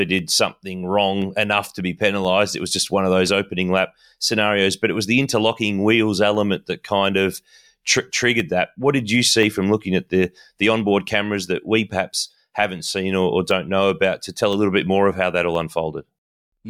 did something wrong enough to be penalised. It was just one of those opening lap scenarios, but it was the interlocking wheels element that kind of tr- triggered that. What did you see from looking at the the onboard cameras that we perhaps haven't seen or, or don't know about to tell a little bit more of how that all unfolded?